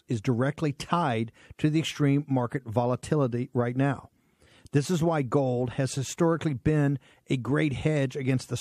is directly tied to the extreme market volatility right now. This is why gold has historically been a great hedge against the